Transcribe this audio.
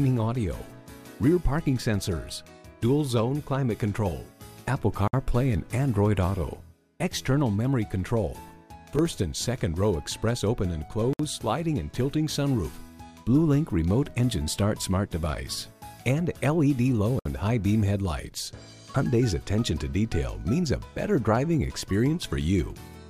audio, rear parking sensors, dual zone climate control, Apple CarPlay and Android Auto, external memory control, first and second row express open and close sliding and tilting sunroof, BlueLink Remote Engine Start Smart Device, and LED low and high beam headlights. Hyundai's attention to detail means a better driving experience for you.